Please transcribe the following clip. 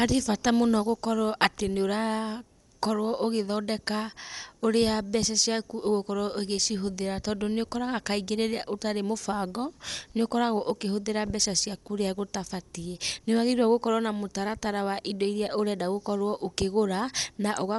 Harĩ bata mũno gũkorwo atĩ nĩũrakorwo ũgĩthondeka ũrĩa mbeca ciaku ũgĩkorwo ũgĩcihũthĩra tondũ nĩũkoraga kaingĩ rĩrĩa ũtarĩ mũbango, nĩũkoragwo ũkĩhũthĩra mbeca ciaku ũrĩa gũtabatiĩ. Nĩwagĩrĩirwo gũkorwo na mũtaratara wa indo iria ũrenda gũkorwo ũkĩgũra, na